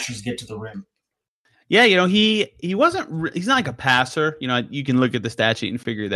get to the rim? Yeah, you know he he wasn't he's not like a passer. You know you can look at the stat sheet and figure